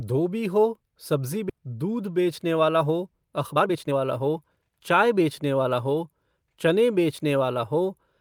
धोबी हो, सब्ज़ी दूध बेचनेवाला हो, अख़बार बेचनेवाला हो, चाय बेचनेवाला हो, चने बेचनेवाला हो,